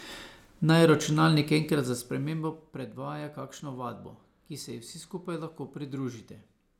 Naj računalnik enkrat za spremembo predvaja kakšno vadbo, ki se ji vsi skupaj lahko pridružite.